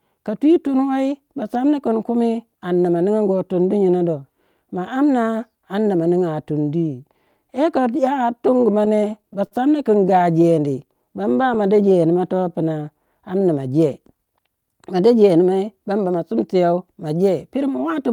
ka twi tum wei ba samna kin kume amna ningangou tum di nyina dor ma amna amma ninga tundi. Eh ka ya ar tumgumau ne ba samna kin ga jendi bam ba ma de jendi ma toh pna amna mou je. Ma de jendi mai bam ba ma simseu ma je pere ma watin